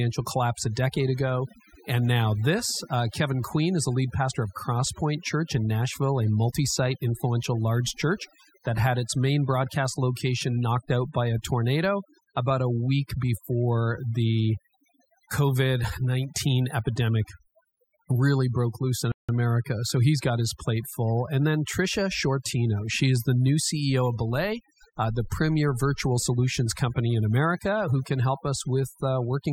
financial collapse a decade ago, and now this. Uh, Kevin Queen is the lead pastor of Crosspoint Church in Nashville, a multi site influential large church that had its main broadcast location knocked out by a tornado about a week before the COVID 19 epidemic really broke loose in America. So he's got his plate full. And then Tricia Sciortino, she is the new CEO of Belay, uh, the premier virtual solutions company in America, who can help us with uh, working